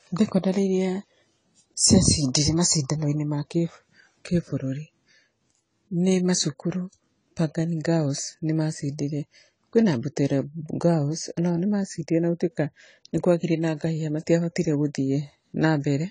Thekondarĩ iria ciacindire macindano-inĩ makĩ, kĩbũrũri, nĩ macukuru Pangani Girls nĩmacindire. Kwĩna Butere Girls onao nĩmacindire ona gũtuĩka nĩkwakĩrĩ na ngahĩha matiahotire gũthiĩ nambere,